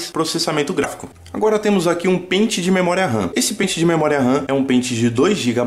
processamento gráfico. Agora temos aqui um pente de memória RAM. Esse pente de memória RAM é um pente de 2 GB